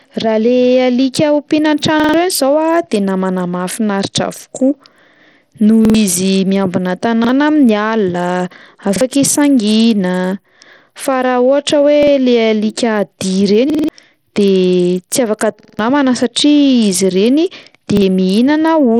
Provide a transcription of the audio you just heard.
Raha le alika ompiana an-trano ireny izao a dia namana mahafinaritra avokoa noho izy miambina tanàna amin'ny alina, afaka isangiana, fa raha ohatra hoe le alikadia ireny a de tsy afaka atao namana satria izy ireny de mihinana